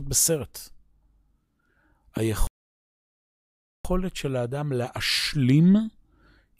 בסרט. היכולת של האדם להשלים